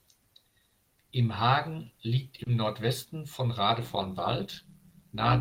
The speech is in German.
Im Hagen liegt im Nordwesten von Radevormwald nahe dem